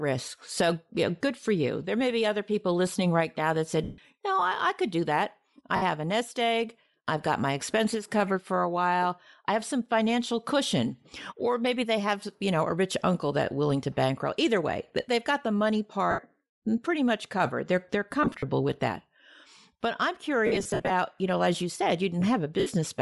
risk. So you know, good for you. There may be other people listening right now that said, no, I, I could do that. I have a nest egg. I've got my expenses covered for a while. I have some financial cushion. Or maybe they have, you know, a rich uncle that willing to bankroll. Either way, they've got the money part pretty much covered. They're they're comfortable with that. But I'm curious about, you know, as you said, you didn't have a business